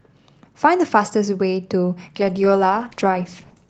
find the fastest way to Gladiola Drive